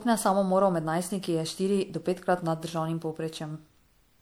Stopnja samomorov med najstniki je štiri do petkrat nad državnim povprečjem.